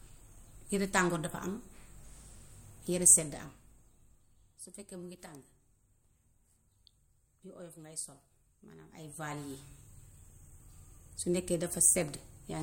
Yëre taangoor dafa am, yëre sedd am. Su fekkee mingi tàng, yu oyof ngay sol maanaam ay vale yii. Su nekkee dafa sedd, yaa